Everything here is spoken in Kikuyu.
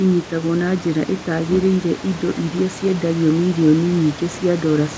cinyitagũo na njĩra ĩtagĩrĩireindo iria ciendagio mirioni nyingĩ cia dola